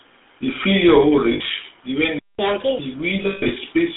Il figlio Ulrich divenne anch'egli guida e spesso